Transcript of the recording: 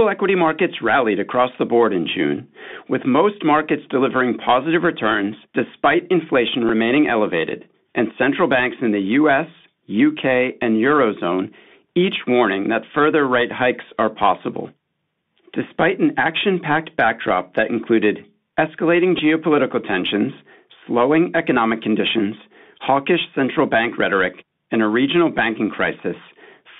equity markets rallied across the board in June, with most markets delivering positive returns despite inflation remaining elevated, and central banks in the US, UK, and Eurozone each warning that further rate hikes are possible. Despite an action packed backdrop that included escalating geopolitical tensions, slowing economic conditions, hawkish central bank rhetoric, and a regional banking crisis,